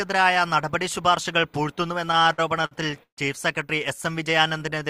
നടപടി ശുപാർശകൾ പൂഴ്ത്തുന്നുവെന്ന ആരോപണത്തിൽ ചീഫ് സെക്രട്ടറി എസ് എം വിജയാനന്ദനെതിരെ